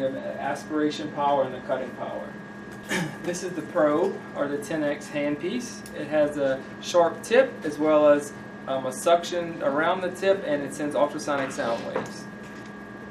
aspiration power, and the cutting power. this is the probe, or the Tenex handpiece. It has a sharp tip as well as um, a suction around the tip and it sends ultrasonic sound waves.